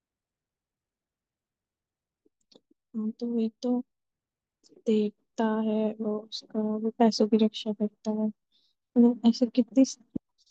हाँ, तो वही तो देवता है वो उसका वो पैसों की रक्षा करता है मतलब ऐसे कितनी स्टोरी